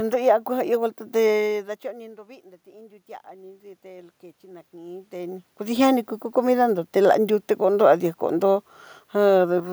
nriá kuá ihó ngua tuté nacheandó dó vidné tí iin duti'á, ni nditél ké xhí nakinté kudijiani kuko comidanró, tela nriuté konró tela nrijonró ja-